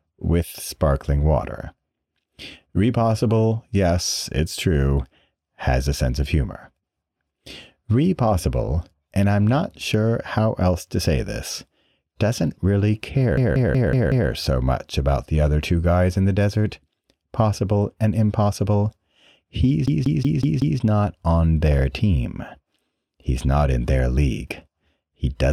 with sparkling water. Repossible, yes, it's true, has a sense of humor. Repossible, and I'm not sure how else to say this, doesn't really care so much about the other two guys in the desert, possible and impossible. He's not on their team. He's not in their league. He doesn't